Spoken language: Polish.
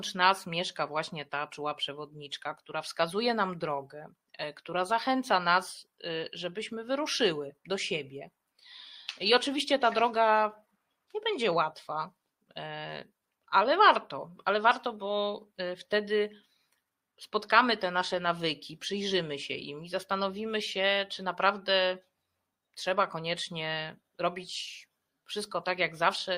nas mieszka właśnie ta czuła przewodniczka, która wskazuje nam drogę, E, która zachęca nas, y, żebyśmy wyruszyły do siebie. I oczywiście ta droga nie będzie łatwa, e, ale warto, ale warto, bo e, wtedy spotkamy te nasze nawyki, przyjrzymy się im i zastanowimy się, czy naprawdę trzeba koniecznie robić wszystko tak jak zawsze